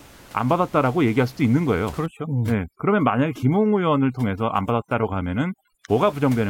안 받았다라고 얘기할 수도 있는 거예요. 그렇죠. 음. 네. 그러면 만약에 김홍 의원을 통해서 안 받았다라고 하면은 뭐가 부정되는